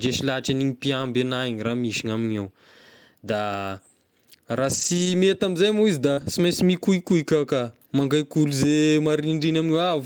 mandresy lahatra an'igny mpiamby anahy igny raha misy ny amign'ny ao, da raha sy mety ame izay moa izy da sy mainsy mikoikoika aho ka, mangaika olo ze marindrigny amigna ao: